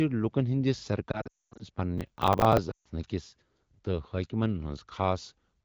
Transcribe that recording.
لوكن ہندِس سركارس منز پننہِ آواز آسنہٕ کِس تہٕ حٲكِمن ہٕنٛز خاص